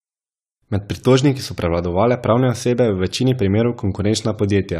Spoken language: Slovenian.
Med pritožniki so prevladovale pravne osebe, v večini primerov konkurenčna podjetja.